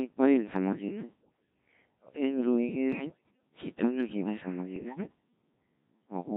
samakinik en ireyu igere Chito nekibai samakinik